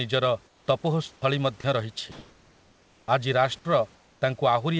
ନିଜର ତପୋଃସ୍ଥଳୀ ମଧ୍ୟ ରହିଛି, ଆଜି ରାଷ୍ଟ୍ର ତାଙ୍କୁ ଆହୁରି